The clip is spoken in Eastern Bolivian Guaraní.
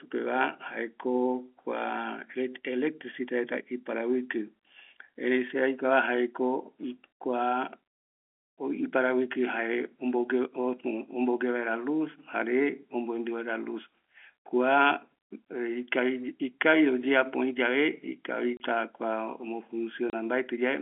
superetava, jaeko electrico reta iparavɨkɨ, erei se aikua kua iparavɨkɨ jaeko, ombogue vaera luz, jare yamboendɨ vaera, kua ikavi oyeapo öï yave, ikavita oparavɨkɨ, mbaetɨ yave